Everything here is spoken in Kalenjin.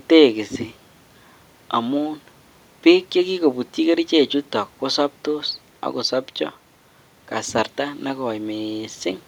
kitekisi amun piik che kikobutyi keriche chutok ko kosoptos ak kosopcho kasarta ne koi mising,